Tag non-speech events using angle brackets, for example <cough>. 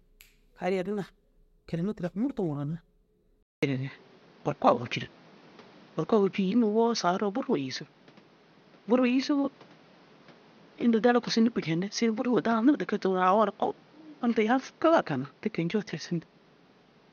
kaar yerri na kilemetira murdom gor ginna tere orko au-u cîrig orko au-u cîri yînima ûwoo saga eroo bûrru îšig. Bûrru îsoo inda daare ko sigin nuku ñenni sigin bûrru daa nirde ke tigisoo au <hesitation> inda yam kaŋgar kannu te kinciyoo tigisinni